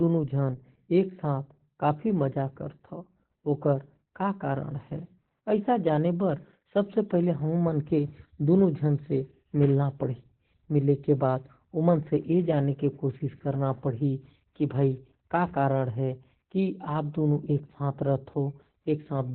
दोनों झन काफी मजा कर था ऐसा जाने बर हमन ला दोनों से मिलना पढ़ी और जानना पढ़ी कि का कारण है। ओमन एक साथ रहते